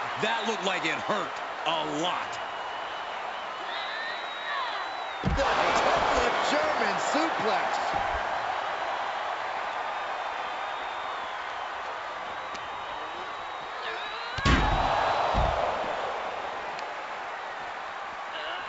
That looked like it hurt a lot. The German suplex.